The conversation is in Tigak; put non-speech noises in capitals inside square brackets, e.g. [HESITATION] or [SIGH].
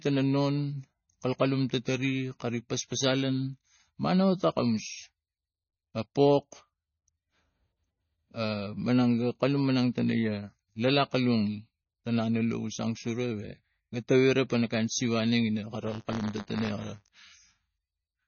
tana non kalkalum tatari kari paspasalan mano takamus a pok [HESITATION] kalum manag tari [HESITATION] laklak kanung tanang la lavu sang sure [HESITATION] ga rawaira pana kain sivareng ina akorol kalume akara [HESITATION]